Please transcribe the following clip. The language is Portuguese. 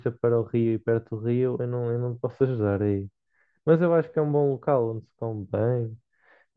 para o rio e perto do rio, eu não, eu não te posso ajudar aí. Mas eu acho que é um bom local onde se come bem